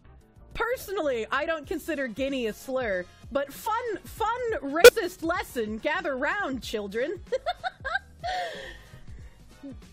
personally, I don't consider Guinea a slur, but fun, fun racist lesson. Gather round, children.